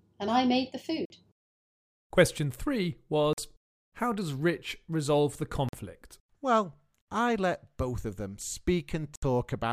and I made the food. Question three was How does Rich resolve the conflict? Well, I let both of them speak and talk about